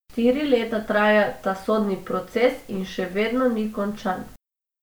Štiri leta traja ta sodni proces in še vedno ni končan.